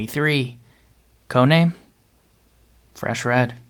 1983. Codename? Fresh Red.